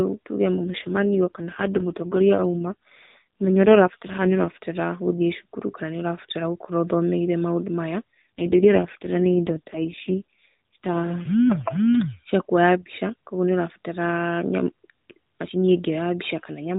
tuge mũcemanio kana handũ mũtongoria auma, ũmenyo ũrĩa ũrabatara haha nĩ ũrabatara gũthiĩ cukuru kana nĩ ũrabatara gũkorwo ũthomeire maũndũ maya, na indo iria ũrabatara nĩ indo ta ici, ta cia kuoya mbica, koguo nĩ ũrabatara nyamũ, macini ĩngĩoya mbica kana nyamũ